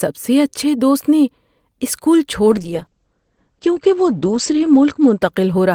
سب سے اچھے دوست نے اسکول چھوڑ دیا کیونکہ وہ دوسرے ملک منتقل ہو